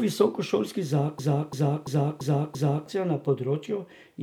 visokošolski zakon inovacijo na področju